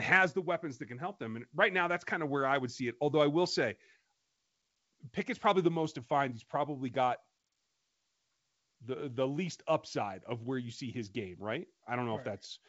has the weapons that can help them. And right now, that's kind of where I would see it. Although I will say, Pickett's probably the most defined. He's probably got – the the least upside of where you see his game, right? I don't know right. if that's